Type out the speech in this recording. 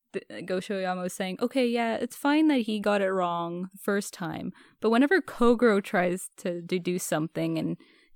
uh, Gosho Aoyama saying, okay, yeah, it's fine that he got it wrong the first time, but whenever Kogoro tries to deduce something and